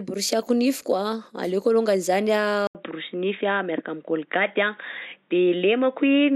hiborisiako nifiko a aleko alongany zany a borosy nify miaraka amin'ny colgate de lemako